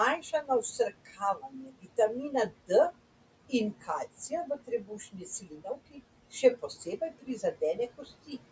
Zmanjšano vsrkavanje vitamina D in kalcija v trebušni slinavki še posebej prizadene kosti.